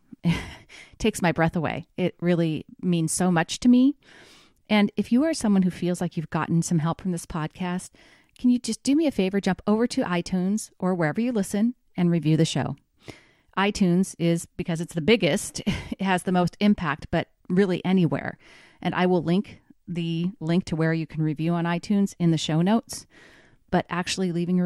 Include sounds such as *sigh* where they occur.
*laughs* takes my breath away. It really means so much to me. And if you are someone who feels like you've gotten some help from this podcast, can you just do me a favor, jump over to iTunes or wherever you listen and review the show? iTunes is because it's the biggest, *laughs* it has the most impact, but really anywhere. And I will link the link to where you can review on iTunes in the show notes. But actually, leaving a